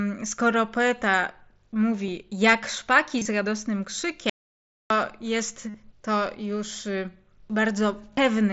skoro poeta mówi jak szpaki z radosnym krzykiem, to jest to już y, bardzo pewny